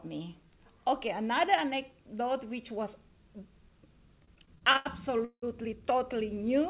me. Okay, another anecdote which was absolutely totally new